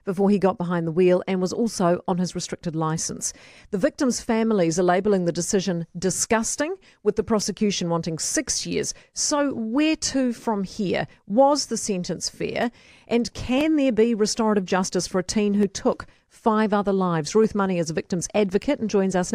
before he got behind the wheel and was also on his restricted license. The victims' families are labelling the decision disgusting, with the prosecution wanting six years. So, where to from here? Was the sentence fair? And can there be restorative justice for a teen who took five other lives? Ruth Money is a victim's advocate and joins us